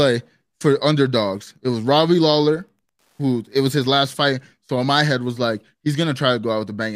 for underdogs. It was Robbie Lawler, who it was his last fight. So in my head was like, he's gonna try to go out with a bang,